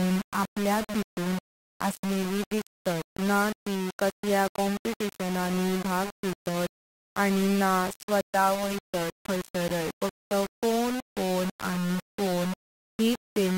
आपल्यात भेटून असलिली दिसतात। न्हां ती कसल्यार कंपिलेशनांनी भाग घेतात आनी न्हां स्वत खैसारय फक्त फोन फोन आनी फोन यीत तेंची